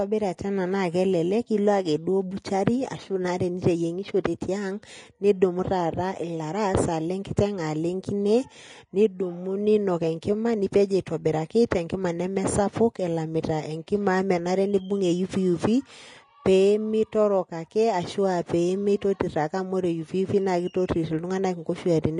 enkitobirata ele naa kelelek ila ake duo butchery ashu naa teniteyiengishote tiang , nidumu naa ilaras aa ile nkiteng , aa ile nkine , nidumu ninok enkima , nipej aitobiraki te enkima sapuku , elamita enkima amu menare nibung eyupiyupi pemitorok ake ashu pemitotir ake amu ore eyupiyupi naa kitotir iltunganak inkoshuaak